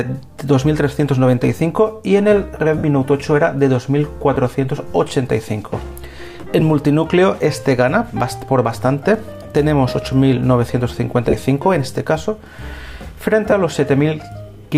2395 y en el Redmi Note 8 era de 2485. En multinúcleo este gana por bastante, tenemos 8955 en este caso, frente a los